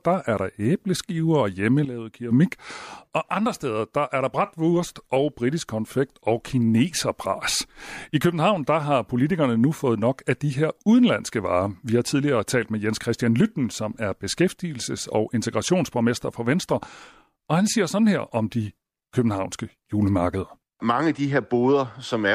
der er der æbleskiver og hjemmelavet keramik. Og andre steder, der er der bratwurst og britisk konfekt og kineserpras. I København, der har politikerne nu fået nok af de her udenlandske varer. Vi har tidligere talt med Jens Christian Lytten, som er beskæftigelses- og integrationsborgmester for Venstre. Og han siger sådan her om de københavnske julemarkeder mange af de her boder, som er